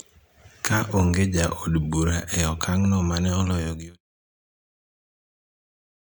ka onge ja od bura e okang' no mane oloyo gi otiko mar Orange e higa mar gana ariyo